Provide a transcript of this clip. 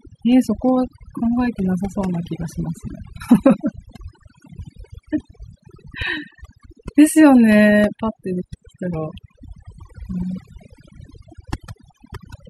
えー、そこは考えてなさそうな気がしますね。ですよね。パッて出てきたら。えー